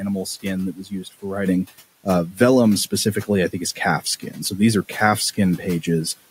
animal skin that was used for writing. Uh, vellum, specifically, I think is calf skin. So these are calf skin pages